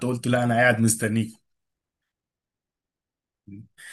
قلت لا انا قاعد مستنيك